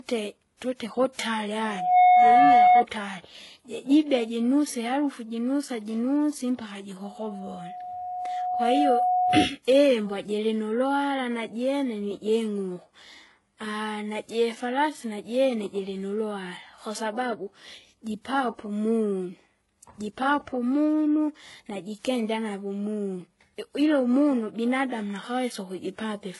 tute, tute kutali ani, joinyira kutali, jejibea jenuse harufu jinusa jinusaa impaka jikokovona. Kwahiyo. iimbwa jilinuluhara jajene nijeng'uku, najefarasi najene jirinuruhara, kwasababu, jipape umunu, jipape umunu? najikenja nave umunu, ila umunu binadamu nakawesa ukujipape